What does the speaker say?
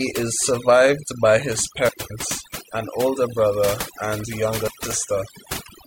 is survived by his parents, an older brother, and younger sister.